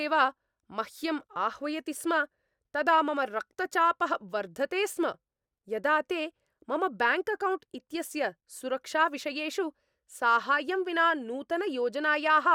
मह्यं आह्वयति स्म, तदा मम रक्तचापः वर्धते स्म यदा ते मम ब्याङ्क् अकौण्ट् इत्यस्य सुरक्षाविषयेषु साहाय्यं विना नूतनयोजनायाः